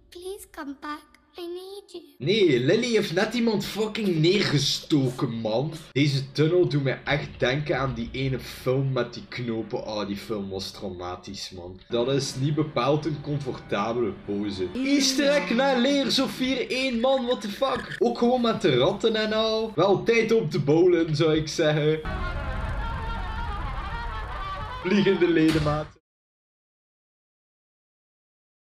please come back. Nee, Lily heeft net iemand fucking neergestoken, man. Deze tunnel doet mij echt denken aan die ene film met die knopen. Ah, oh, die film was traumatisch, man. Dat is niet bepaald een comfortabele pose. Easter egg naar leer, of 4-1, man, what the fuck. Ook gewoon met de ratten en al. Wel tijd om te bowlen, zou ik zeggen. Vliegende ledematen, oké, whatever, man.